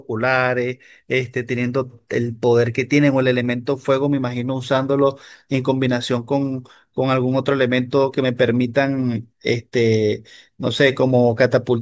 oculares, este, teniendo el poder que tienen o el elemento fuego, me imagino usándolo en combinación con algún otro elemento que me permitan, este, no sé, como catapultarlo